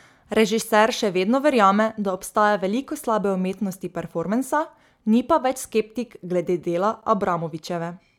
Režiser še vedno verjame, da obstaja veliko slabe umetnosti performansa, ni pa več skeptik glede dela Abramovićeve.